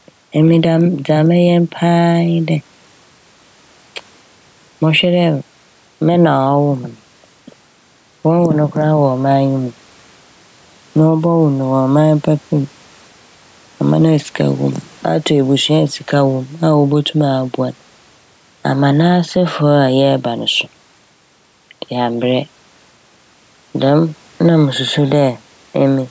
emi da a - dza mɛyɛ paa nye dɛ Mɔhwɛ dɛ me na a ɔwoo me no, wɔnnwo no koraa wɔ ɔman yi mu na wɔbɔwo no wɔ ɔman papa m', ɔman a sika wɔ mu, ato ebusua a sika wɔ mu a wobotum aboa n' ama n'asefo a yɛreba no so yɛammbrɛ. Dɛm na mususu dɛ emi